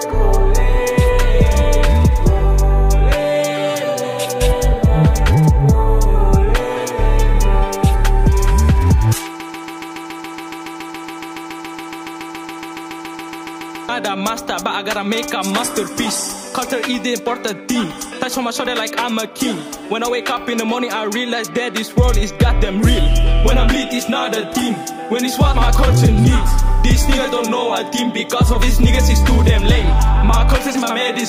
not a master, but I gotta make a masterpiece. Culture is the important thing. Touch on my shoulder like I'm a king. When I wake up in the morning, I realize that this world is goddamn real. When I'm lit, it's not a team. When it's what my culture needs. These niggas don't know a team because of these niggas is too damn lame. My culture is my medicine,